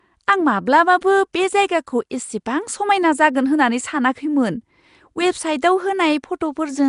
आं माब्लाबाबो बे जायगाखौ इसिबां समायना जागोन होन्नानै सानाखैमोन। अवेबसाइटआव होनाय फट'फोरजों